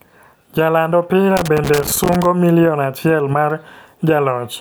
Jaland opira bende sungo milion achiel mar jaloch.